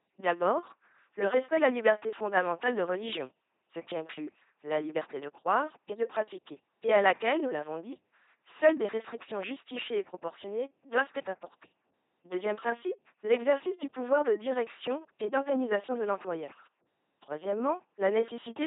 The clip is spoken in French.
D'abord, le respect de la liberté fondamentale de religion, ce qui inclut la liberté de croire et de pratiquer, et à laquelle, nous l'avons dit, seules des restrictions justifiées et proportionnées doivent être apportées. Deuxième principe, l'exercice du pouvoir de direction et d'organisation de l'employeur. Troisièmement, la nécessité